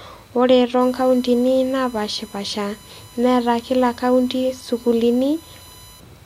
Ore too inkauntini napashipasha, neata kila kaunti isukuulini